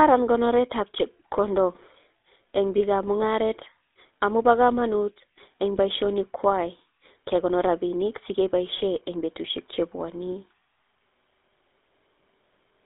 Kararan konoret ab chepkondok eng bik ab mung'aret sikobit keboishe eng bestushek chebwonei